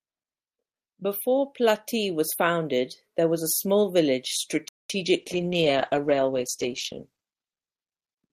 Before Platy was founded, there was a small village strategically near a railway station.